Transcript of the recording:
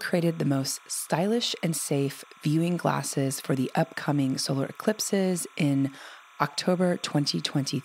created the most stylish and safe viewing glasses for the upcoming solar eclipses in October 2023,